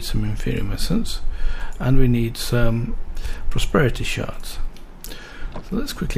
some Inferium Essence and we need some Prosperity Shards so let's quickly